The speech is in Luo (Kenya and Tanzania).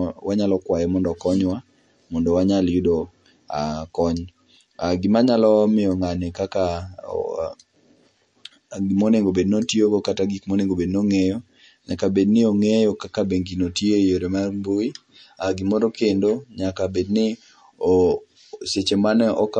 wanyalo kwaye mondo okonywa mondo wanyal yudo kony. Gima anya miyo ng'ani kaka gima onego obed ni otiyo go kata gikma onego obed ni ong'eyo, nyaka obeni ongeyo kaka bengino tiyo e yore mag mbui, gimoro kendo ,nyaka bedni o,seche mane okao